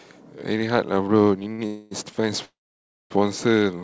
very hard lah bro you needs to find sponsor